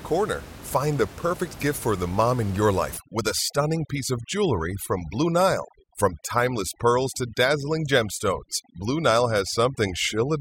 corner. Find the perfect gift for the mom in your life with a stunning piece of jewelry from Blue Nile. From timeless pearls to dazzling gemstones, Blue Nile has something she'll